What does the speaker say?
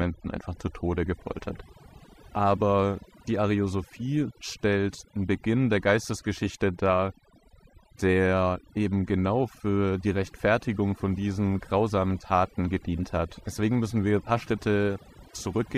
einfach zu Tode gefoltert. Aber die Ariosophie stellt einen Beginn der Geistesgeschichte dar, der eben genau für die Rechtfertigung von diesen grausamen Taten gedient hat. Deswegen müssen wir ein paar Schritte zurückgehen,